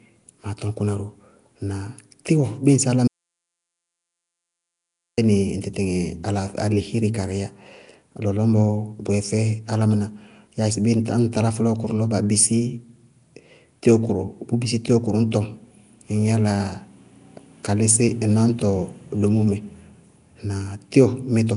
maá tɔñ kʋná ró. Tíwɔ, bíɩ ŋsɩ álámɩná fɛnɩ ŋñtítí níí alaa alihééri karɩí yá, lɔlɔñbɔɔ bʋyɛ fɛ álámɩná. Yáa sɩbé ñŋsɩ ŋtalá fɔlɔɔkʋrʋ lɔ ba bisí tíwɔ kʋrʋ, bʋʋ bisí tíwɔ kʋrʋ ñ tɔŋ, ŋñ yála ka lísí ŋ náñtɔ lomóo mɛ. Ŋnáa? Tíwɔ mítɔ